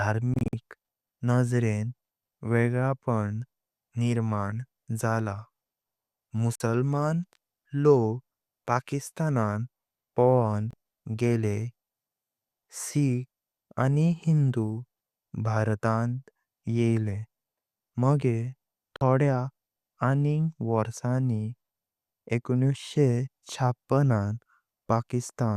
धार्मिक नजरें वेगळपण निर्माण जालं। मुसलमान लोक पाकिस्तानां पोलों गेलेत, सिख आनी हिंदू भारतांत येयले। मागे थोड्या आनींग वर्सानी, एकाणशे छप्पनांन पाकिस्तान